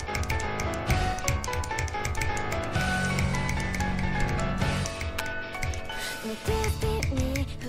れて敵に